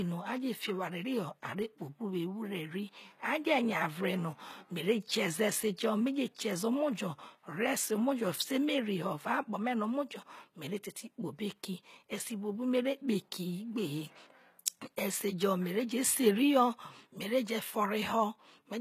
aje fiho ewhare riho arekpo obo whe ewureri aje ye ureno mere theze esejọ meje meze omojọ res omojọ mere te kpo họ obeki ese buobu merekpo ho eki gbehe, esejomereje serihọ merejọ toreho